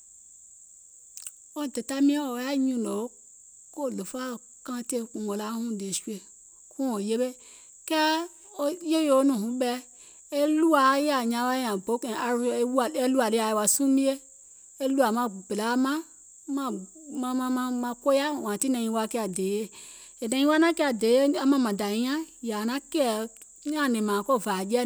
Wo dèda miɔ̀ŋ wò yaȧ nyùnòò ko lofa county, ngolahuŋ district, kuŋ wò yewe, kɛɛ wo yèyeuŋ nɔŋ wuŋ ɓɛɛ e ɗùȧa e yèɛ ȧŋ nyaaŋ wa boò ana arow, e ɗùȧ lii ȧŋ yaȧ wa sumie, e ɗùȧ maŋ bèlaa mȧŋ, maŋ koya wȧȧŋ tiŋ naŋ nyiŋ wa kiȧ deeyè, è naiŋ wa naȧŋ kiȧ deeyè aŋ mȧmaŋ da nyiŋ nyȧŋ aŋ kɛ̀ɛ̀ tèènè mȧȧŋ ko vȧȧjɛi